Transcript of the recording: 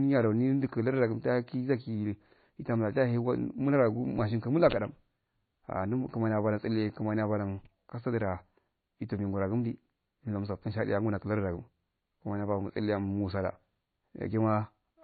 lardu da ki udayiki dashi ka muladu mashi mula karan ah kumani afodan tsale kumani afodan kasadu da itum ngime musatun shade yakun lardu da kumani afomo tsale mu tsala yayima